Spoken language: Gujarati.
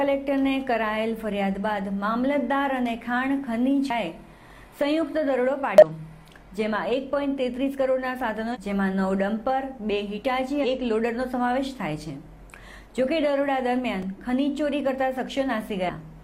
કલેક્ટરને કરાયેલ ફરિયાદ બાદ મામલતદાર અને ખાણ ખનીજ ખાતાએ સંયુક્ત દરોડો પાડ્યો હતો જેમાં એક પોઈન્ટ તેત્રીસ કરોડના સાધનો જેમાં નવ ડમ્પર બે હિટાજી એક લોડરનો સમાવેશ થાય છે જોકે દરોડા દરમિયાન ખનીજ ચોરી કરતા શખ્સો નાસી હતા